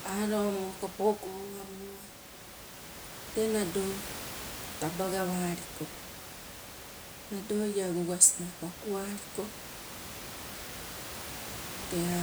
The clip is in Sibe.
alo mokopogo owamo tee nado taba gawaliko, nado iagugas naa pakuwaliko tee